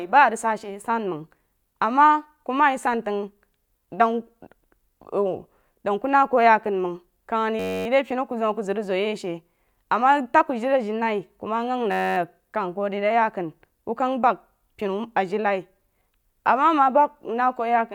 ba arig sa shi sanwəng ama ku ma yí santəg dəg nm dəg ku na ku yaknu məng kang ri a rig penu a ku zəm a ku ríg zo yí shí ama təg ku jiriajinaí ku ma ghang rig kəg ku rí a re yaknu wu ghang bəg penu ajinai ama ama bəg mna ku a yaknu